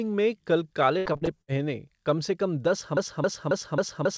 में कल काले कपड़े पहने कम से कम दस